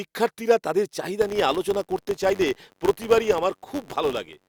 শিক্ষার্থীরা তাদের চাহিদা নিয়ে আলোচনা করতে চাইলে প্রতিবারই আমার খুব ভালো লাগে।